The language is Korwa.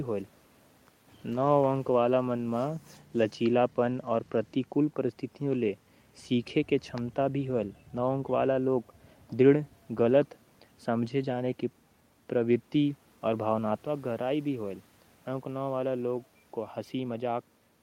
भी किसम के समस्या ले नइ डरय। ये लोगन अनुशासित अउ सिद्धांतवादी हावयं। ये लोगन शरीर म मजबूत अउ ऊर्जावान होथे। ये लोगन मन अपन बात राखे म माहिर हे। ये लोगन अपन दम म उंचाई हासिल करत हावयं। ये लोगन खेल सेना